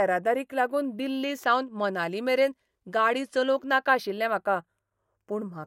येरादारीक लागून दिल्लीसावन मनालीमेरेन गाडी चलोवंक नाका आशिल्लें म्हाका, पूण म्हाका